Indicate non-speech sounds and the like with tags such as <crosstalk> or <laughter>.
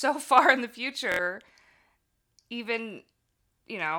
<laughs> far in the future even you know